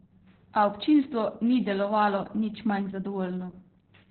A občinstvo ni delovalo nič manj zadovoljno.